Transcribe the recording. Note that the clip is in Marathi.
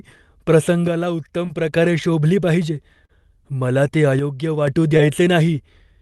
प्रसंगाला उत्तम प्रकारे शोभली पाहिजे. मला ते अयोग्य वाटू द्यायचे नाही